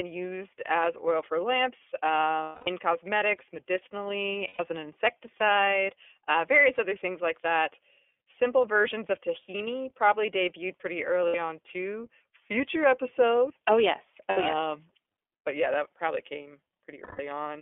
used as oil for lamps, um, in cosmetics, medicinally, as an insecticide, uh, various other things like that. Simple versions of tahini probably debuted pretty early on too. Future episode. Oh yes. Oh yes. Um, but yeah, that probably came pretty early on.